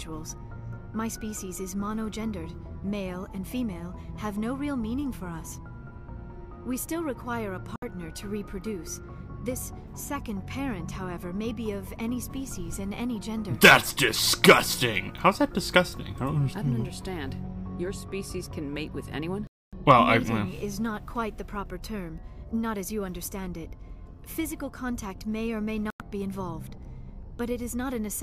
rituals. My species is monogendered. Male and female have no real meaning for us. We still require a partner to reproduce. This second parent, however, may be of any species and any gender. That's disgusting! How's that disgusting? I don't understand. I don't understand. Your species can mate with anyone? Well, Mating I... Well. is not quite the proper term, not as you understand it. Physical contact may or may not be involved but it is not an